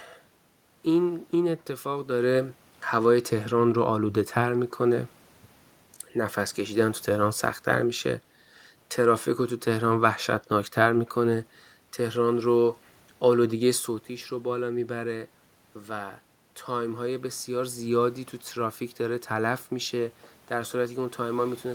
این, این اتفاق داره هوای تهران رو آلوده تر میکنه نفس کشیدن تو تهران سختتر میشه ترافیک رو تو تهران وحشتناکتر میکنه تهران رو آلودگی صوتیش رو بالا میبره و تایم های بسیار زیادی تو ترافیک داره تلف میشه در صورتی که اون تایم ها میتونست